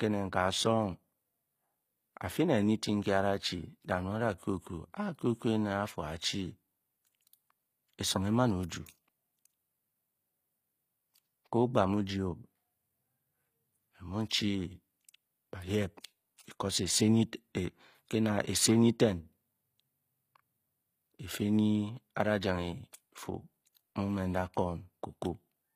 éné nkáá sung. adi né anything uku a' da chi a'fu a'ku' ene áá-chi esung a' man-o ejni. ke' ogbaak mu-ji-o me mu-chi ba yep ke'na eaimnyiten efi nyi a' da' fu mu-da' kwon cocoa